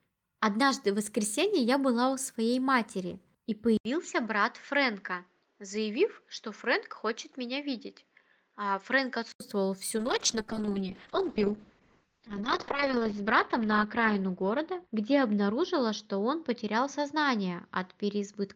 Однажды в воскресенье я была у своей матери, и появился брат Фрэнка, заявив, что Фрэнк хочет меня видеть. А Фрэнк отсутствовал всю ночь накануне, он пил. Она отправилась с братом на окраину города, где обнаружила, что он потерял сознание от переизбытка